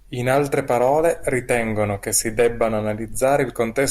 In altre parole, ritengono che si debbano analizzare il contesto